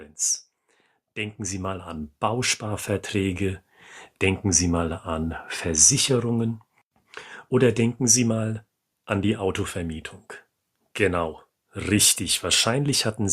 Konkurrenz. Denken Sie mal an Bausparverträge, Denken Sie mal an Versicherungen oder denken Sie mal an die Autovermietung. Genau, richtig. Wahrscheinlich hatten